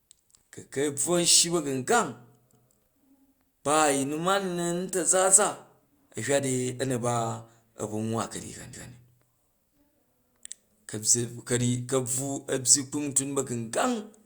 a̱n shyi ba̱gangang ba a̱yin nu ma ni a̱ nutaza za, a̱hya di a̱ nu ba a̱ bu nwwa ka̱ryi ka ni, kabyi, ka̱ryyi, ka̱bvu a̱ byyi kpungtun ba̱gungang